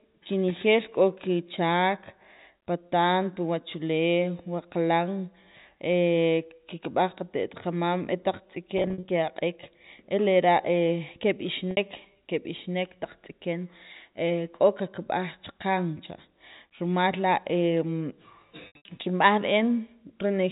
kinejeel, k'o kichaak patan pi wachuleew, wa qilan he kikb'aj qate't qamam, e taq tz'iken ke'aq'ek, e lera' keb'ixnek, keb'isnek taq tz'iken, he k'o kikb'aj chikyan cha', rimal la' em kinb'aj re'en